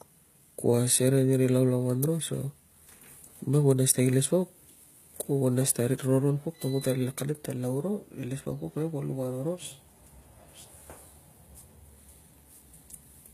kua serei nei ri lomlomon ro so numai kua nas ta iles yauk ku nas ta fi roron puk ku tan la aka lit ta dau ro iles inae puk kuan la luk